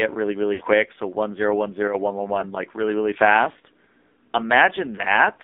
it really, really quick? So 1010111, like really, really fast. Imagine that,